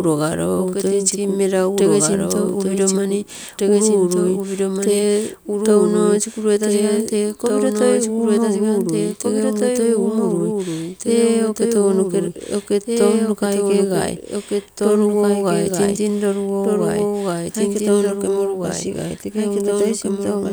ako tingting meragu logaro egu toi etege sinto upiro mani uru-urui tee touno sikuru etasiga amm tee toi tege kopiro toi umo uru-urui tege unge toi uru-urui ee oke touno nokai kegai. Lorugougai, tingting lorugougai aike tounoke